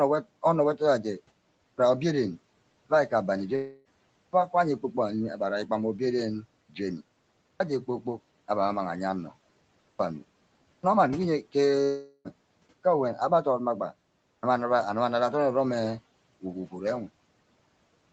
wor. onor wor toy jagha ije urai obio ren ifai ke abani jeni enwa kanu kpor-kpork aría ke obio ren jeni. bagaje kpor-kpork abbe amang aye onor anuck anor mme anuck nye ke akawen agbe adit mme gba aru wa-ru-wa adorn erome-rome uguru ewe.